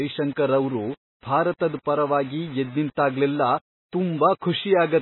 ಜೈಶಂಕರ್ ಅವ್ರು ಭಾರತದ್ ಪರವಾಗಿ ಎದ್ದ್ನಿಂತಾಗ್ಲೆಲ್ಲಾ ತುಂಬಾ ಖುಷಿ